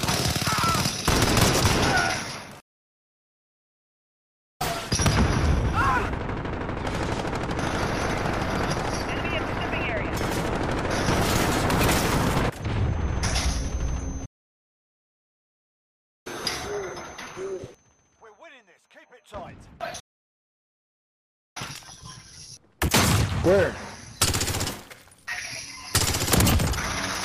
We're winning this. Keep it tight. inbound. Where?